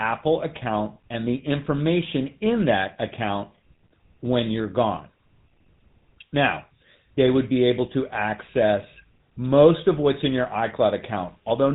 Apple account and the information in that account when you're gone. Now, they would be able to access most of what's in your iCloud account, although